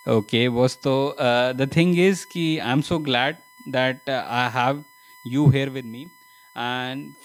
Okay, boss. So, uh, the thing is, ki I'm so glad that uh, I have you here with me. And